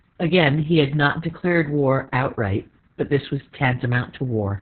Again, he had not declared war outright - but this was tantamount to war.